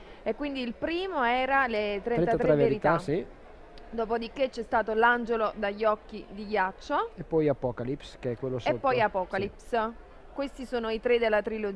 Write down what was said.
e quindi il primo era le 33, 33 verità. verità sì. Dopodiché c'è stato l'angelo dagli occhi di ghiaccio. E poi Apocalypse, che è quello sotto. E poi Apocalypse. Sì. Questi sono i tre della